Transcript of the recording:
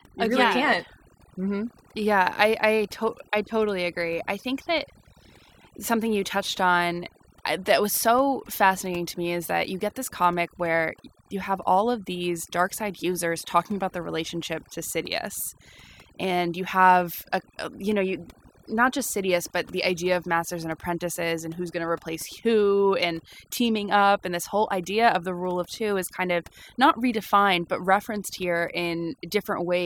you okay. Uh, really can't mm-hmm. yeah i I, to- I totally agree i think that something you touched on uh, that was so fascinating to me is that you get this comic where you have all of these dark side users talking about their relationship to Sidious and you have a you know you not just Sidious, but the idea of masters and apprentices and who's going to replace who and teaming up. And this whole idea of the rule of two is kind of not redefined, but referenced here in different